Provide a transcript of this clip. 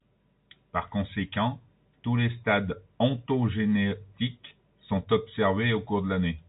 Par conséquent, tous les stades ontogénétiques sont observés au cours de l’année.